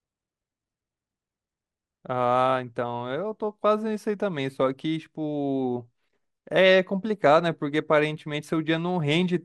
Ah, então, eu tô quase nisso aí também, só que, tipo, É complicado, né? Porque aparentemente seu dia não rende